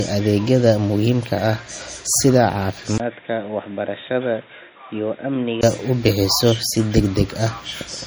adeegyada muhiimka ah sida caafimaadka, waxbarashada iyo amniga ku bixiso si degdeg ah